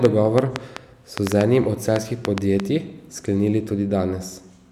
dogovor so z enim od celjskih podjetij sklenili tudi danes.